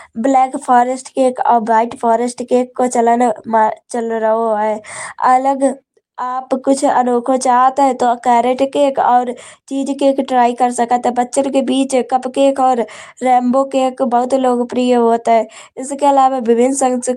Black forest cake और white forest cake को चलन चल रहो हैं। अगर आप कुछ अनोखो चाहत हैं तो कैरेट केक और चीज केक ट्राय कर सकत हैं। बच्चन के बीच कप केक और रेनबो केक बहुत लोकप्रिय होत हैं। इसके अलावा विभिन्न